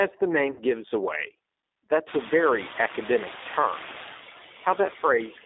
As the name gives away, that's a very academic term. How that phrase